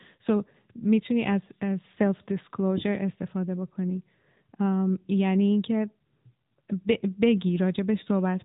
سو میتونی از سلف دیسکلوجر استفاده بکنی یعنی اینکه بگی راجبش صحبت